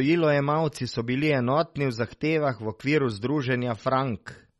posojilojemalci so bili enotni v zahtevah v okviru Združenja Frank.